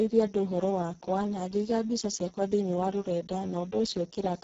andũ ũhoro wakwa na ngĩiga mbica ciakwa thĩinĩ wa rũrenda na ũndũ ũcio ũkĩrakaria